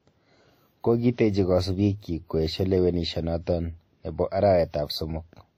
Kooiiteechi kosiibikching' koesio lewenishionoton nebo arawet ab somok.